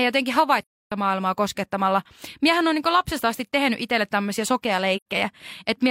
jotenkin havaitsen maailmaa koskettamalla. Miehän on niin lapsesta asti tehnyt itselle tämmöisiä leikkejä, Että minä